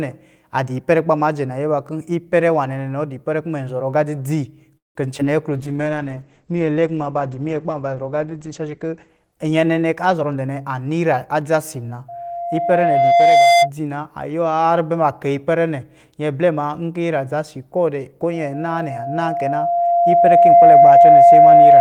nɛ, a di ipɛrɛ kuba majɛ nayɛ ba kɛ ipɛrɛ nwanɛ nɛ nɔ di ipɛrɛ kɔ̄ mɔ zɔrɔ agā dzidzi, kɔ cɛnɛ klodzi mɛ na nɛ. Minyɛ lɛɛ kuma ba di minyɛ kuba ba zɔrɔ gā dzidzi nyɛ nɛ nɛ ka zɔrɔn dɛ nɛ, an ni ira a dza si muna. ipɛrɛ nɛ di ipɛrɛ gā dzidzi na. A yuwɔ harrɔ bɛ ma kɛyi ipɛrɛ nɛ. Nyɛ blɛ maa, nki ira adza si kɔɔ dɛ, ko nyɛ naa nɛ a naa kɛ na. ipɛrɛ ki yi kpɛlɛ gbaacɔ nɛ sai maani ira dza